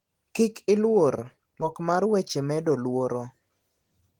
Kik iluor, mar weche medo luoro.